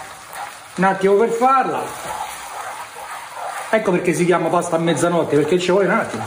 Un attimo per farla. Ecco perché si chiama pasta a mezzanotte, perché ci vuole un attimo.